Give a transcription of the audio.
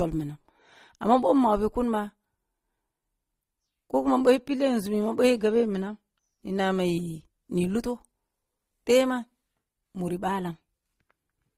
tol minang amma ɓoh mmaghbi ku ba, ko kuma ɓoh i pille nzummi ma ɓoh, igabe minang ni nah ma yie, ni luto the man muri ɓalang